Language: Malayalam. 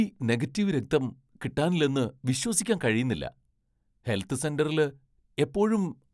നെഗറ്റീവ് രക്തം കിട്ടാനില്ലെന്ന് വിശ്വസിക്കാൻ കഴിയുന്നില്ല. ഹെൽത്ത് സെന്ററില് എപ്പോഴും